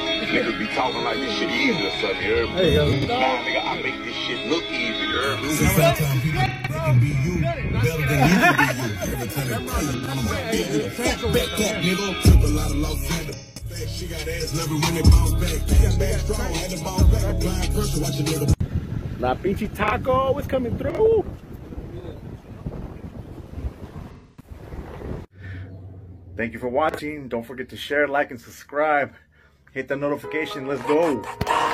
Niggas be talking like this shit easy or something, you heard me? Nah, nigga, I make this shit look easy, you heard me? Sometimes people think they can be you better than you can be you. Every time they play you, I'ma you fuck back up, nigga. Took a lot of losses, had to bounce back. She got ass loving when they bounce back. They got back strong, had to bounce back. Applying pressure, watch a nigga. La Pichi Taco is coming through. Thank you for watching. Don't forget to share, like, and subscribe. Hit the notification. Let's go. You know what